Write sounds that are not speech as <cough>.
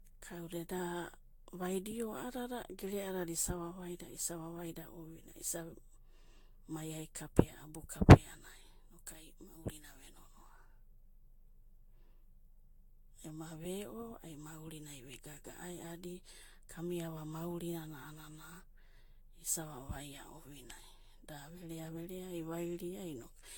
Kauda eda vaidio a'adada gereadada isa vavaida isa vavaida ovinai, isa maiai kapea abu kapeanai <noise> nokai ai maurina ve'nonoa, ema ve'o ai maurina ve'gaga'a aeadi kamiava maurina isa vavai ovinai, da verea verea'ai o vairiai, inokai,